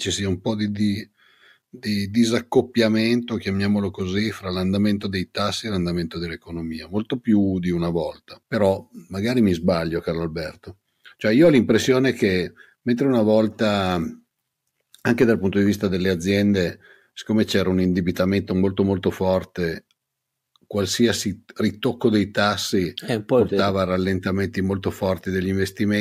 ci sia un po' di, di, di disaccoppiamento, chiamiamolo così, fra l'andamento dei tassi e l'andamento dell'economia, molto più di una volta. Però magari mi sbaglio, Carlo Alberto. Cioè io ho l'impressione che mentre una volta, anche dal punto di vista delle aziende, siccome c'era un indebitamento molto molto forte qualsiasi ritocco dei tassi eh, portava a rallentamenti molto forti degli investimenti.